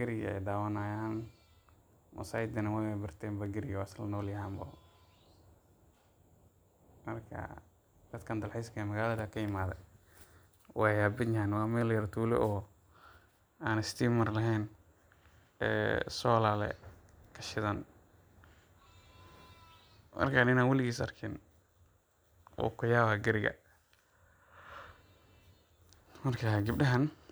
geriga ayeey dawani haayan masaaydana waayba barteen geriga waay isla noolyahaan marka dadkan dalxiiska magalada kaimaade waay yaban yihiin waa meel yar tuulo eh istiima leheen, solar lee kashidan, marka nin aan weligiis arkin wuu ku yaaba geriga marka gabdahan